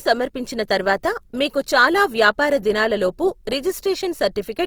సమర్పించిన తర్వాత, మీకు చాలా వ్యాపార దినాలలోపు రిజిస్ట్రేషన్ సర్టిఫికేట్